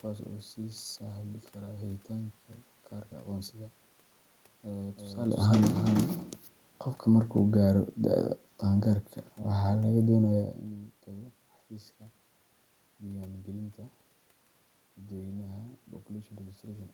kuwaas oo u sahli kara helitaanka kaarka aqoonsiga. Tusaale ahaan, qofka markuu gaaro da’da qaan-gaarka, waxaa laga doonayaa inuu tago xafiiska diiwaangelinta dadweynaha Population Registration